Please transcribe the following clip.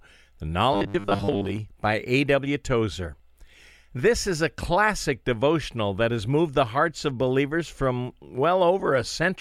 The Knowledge of the Holy by A.W. Tozer. This is a classic devotional that has moved the hearts of believers from well over a century.